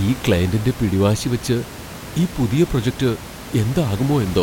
ഈ ക്ലയന്റിന്റെ പിടിവാശി വച്ച് ഈ പുതിയ പ്രൊജക്റ്റ് എന്താകുമോ എന്തോ!